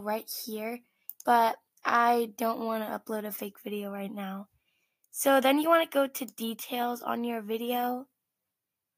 right here, but I don't wanna upload a fake video right now. So then you wanna go to details on your video,